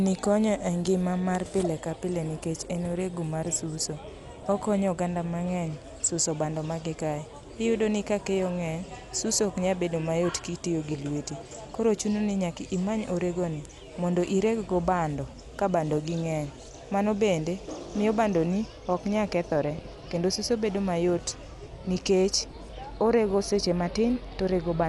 konyo engima mar pile kapile nikech en orego mar suso. Okonyo oganda mang'eny suso bando magi kayo. Iyudoni kakeyo ng'eny suso ok nya bedo mayot kitiyogi lweti. Koro chunoni nyaka imany oregoni mondo ireggo bando kabandogi ng'eny mano bende miyo bandoni oknyal kethore kendo suso bedo mayot nikech orego seche matin torego